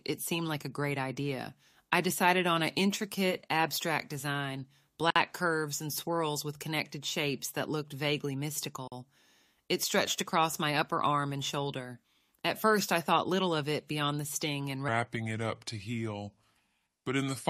it seemed like a great idea. I decided on an intricate, abstract design, black curves and swirls with connected shapes that looked vaguely mystical. It stretched across my upper arm and shoulder. At first, I thought little of it beyond the sting and wrapping it up to heal but in the